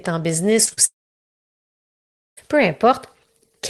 es en business ou si peu importe,